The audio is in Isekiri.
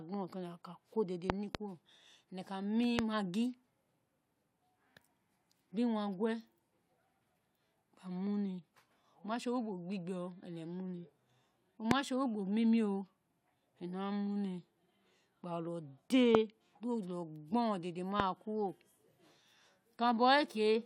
gboron ene ka ko dede ni kuro ene ka mu maggi ni biri uwa gue, ka mu ni, o ma de se orugbo gbigbe aka da mu ni, o ma se orugbo mimi ene wa muni gba jolo de di o jolo gboron ni ara kuro ikanranbo we kee